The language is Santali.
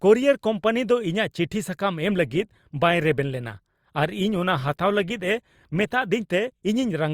ᱠᱩᱨᱤᱭᱟᱨ ᱠᱳᱢᱯᱟᱱᱤ ᱫᱚ ᱤᱧᱟᱹᱜ ᱪᱤᱴᱷᱤ ᱥᱟᱠᱟᱢ ᱮᱢ ᱞᱟᱹᱜᱤᱫ ᱵᱟᱭ ᱨᱮᱵᱮᱱ ᱞᱮᱱᱟ ᱟᱨ ᱤᱧ ᱚᱱᱟ ᱦᱟᱛᱟᱣ ᱞᱟᱹᱜᱤᱫ ᱮ ᱢᱮᱛᱟ ᱫᱤᱧᱛᱮ ᱤᱧᱤᱧ